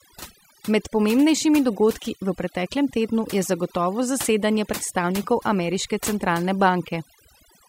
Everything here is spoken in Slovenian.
Med pomembnejšimi dogodki v preteklem tednu je zagotovo zasedanje predstavnikov ameriške centralne banke.